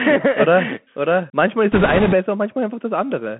Oder? Manchmal ist das eine besser, manchmal einfach das andere.